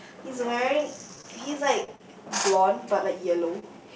he's wearing he's like blonde but like yellow